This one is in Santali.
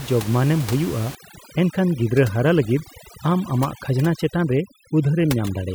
ᱡᱳᱜᱢᱟᱱᱮᱢ ᱦᱩᱭᱩᱜᱼᱟ, ᱮᱱᱠᱷᱟᱱ ᱜᱤᱫᱽᱨᱟᱹ ᱦᱟᱨᱟ ᱞᱟᱹᱜᱤᱫ ᱟᱢ ᱟᱢᱟᱜ ᱠᱷᱟᱡᱱᱟ ᱪᱮᱛᱟᱱᱨᱮ ᱩᱫᱷᱟᱹᱨᱮᱢ ᱧᱟᱢ